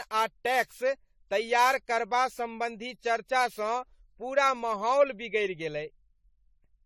आ टैक्स तैआर करबा सम्बन्धी चर्चासँ पूरा माहौल बिगड़ि गेलै।